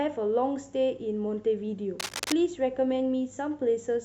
have a long stay in Montevideo please recommend me some places